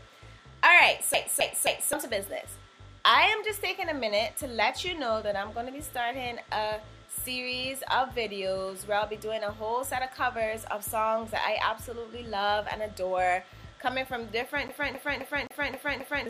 Alright, so down to business. I am just taking a minute to let you know that I'm going to be starting a series of videos where I'll be doing a whole set of covers of songs that I absolutely love and adore coming from different